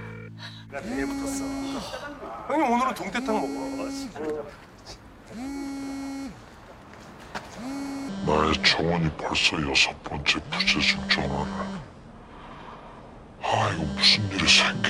나 붙었어. 형님 오늘은 동태탕 먹어. 나의 정원이 벌써 여섯 번째 부재중 전화를. 아 이거 무슨 일이 생긴